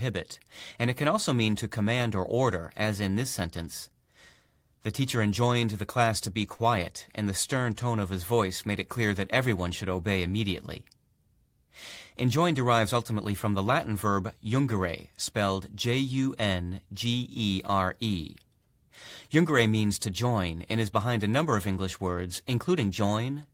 prohibit, and it can also mean to command or order, as in this sentence. The teacher enjoined the class to be quiet, and the stern tone of his voice made it clear that everyone should obey immediately. Enjoin derives ultimately from the Latin verb jungere, spelled J U N G E R E. Jungere means to join and is behind a number of English words, including join,